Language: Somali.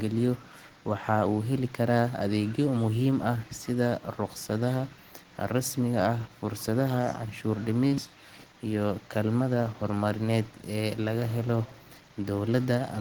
waxaa uu heli karaa adeegyo muhiim ah sida rukhsadaha rasmiga ah, fursadaha canshuur dhimis iyo kaalmada horumarineed ee laga helo dowladda